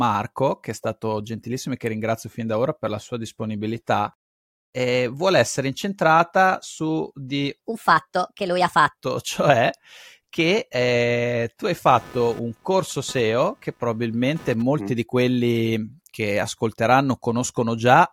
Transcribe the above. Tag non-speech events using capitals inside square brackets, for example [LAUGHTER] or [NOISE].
Marco, che è stato gentilissimo e che ringrazio fin da ora per la sua disponibilità, eh, vuole essere incentrata su di un fatto che lui ha fatto, [LAUGHS] cioè che eh, tu hai fatto un corso SEO che probabilmente molti mm. di quelli che ascolteranno conoscono già